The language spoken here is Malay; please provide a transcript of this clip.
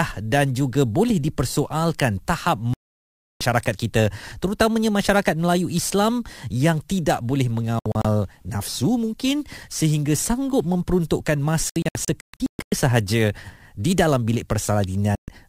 dan juga boleh dipersoalkan tahap moral masyarakat kita terutamanya masyarakat Melayu Islam yang tidak boleh mengawal nafsu mungkin sehingga sanggup memperuntukkan masa yang seketika sahaja di dalam bilik persalinan